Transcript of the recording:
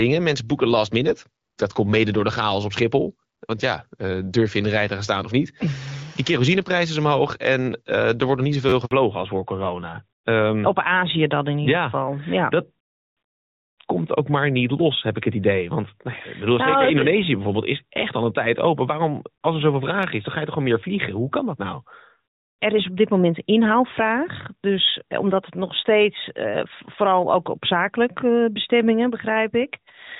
dingen. Mensen boeken last minute. Dat komt mede door de chaos op Schiphol. Want ja, eh, durf je in de rij te gaan staan of niet? Die kerosineprijs is omhoog en eh, er wordt nog niet zoveel gevlogen als voor corona. Um, op Azië dan in ieder geval. Ja, dat komt ook maar niet los, heb ik het idee. Want ik bedoel, nou, zeker Indonesië bijvoorbeeld is echt al een tijd open. Waarom, als er zoveel vraag is, dan ga je toch gewoon meer vliegen? Hoe kan dat nou? er is op dit moment inhaalvraag. Dus eh, omdat het nog steeds, eh, vooral ook op zakelijke eh, bestemmingen, begrijp ik.